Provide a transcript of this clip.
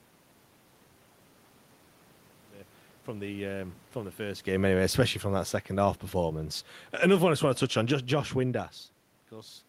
well, it's not, is it? uh, well, bit, bit from the from the um, from the first game anyway, especially from that second half performance. Another one I just want to touch on, just Josh Windass, because